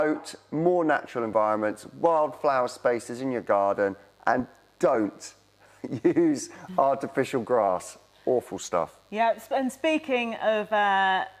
promote more natural environments, wildflower spaces in your garden, and don't use artificial grass. Awful stuff. Yeah, and speaking of uh,